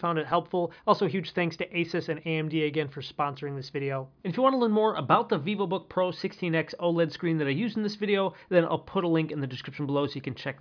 found it helpful. Also, huge thanks to Asus and AMD again for sponsoring this video. And if you want to learn more about the VivoBook Pro 16X OLED screen that I used in this video, then I'll put a link in the description below so you can check